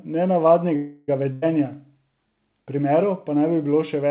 nenavadnega vedenja, primerov pa naj bi bilo še